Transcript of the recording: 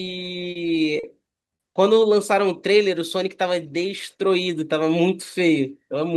E quando lançaram o trailer, o Sonic tava destruído, tava muito feio, tava